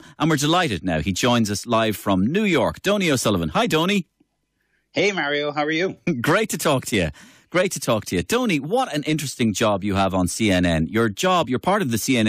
And we're delighted now. He joins us live from New York, Donie O'Sullivan. Hi, Donie. Hey, Mario. How are you? Great to talk to you. Great to talk to you. Donie, what an interesting job you have on CNN. Your job, you're part of the CNN